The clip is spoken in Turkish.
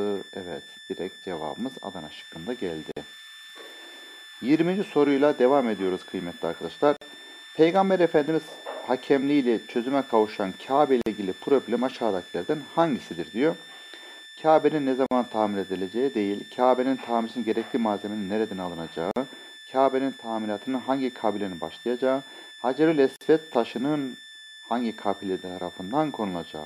Evet, direkt cevabımız Adana şıkkında geldi. 20. soruyla devam ediyoruz kıymetli arkadaşlar. Peygamber Efendimiz hakemliğiyle çözüme kavuşan Kabe ile ilgili problem aşağıdakilerden hangisidir diyor. Kabe'nin ne zaman tamir edileceği değil, Kabe'nin tamir için gerekli malzemenin nereden alınacağı, Kabe'nin tamiratının hangi kabilenin başlayacağı, Hacerül Esved taşının hangi kabile tarafından konulacağı